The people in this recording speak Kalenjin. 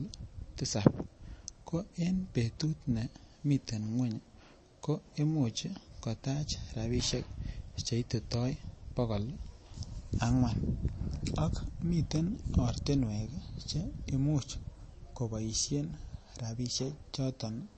tisap ko en betut nemiten ngwony ko Imuch kotach rabisiek Che ititoi bogol angwan ak miten ortinwek Che Imuch koboisien rabisiechoto